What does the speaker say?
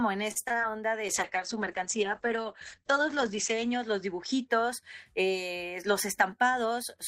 en esta onda de sacar su mercancía, pero todos los diseños, los dibujitos, eh, los estampados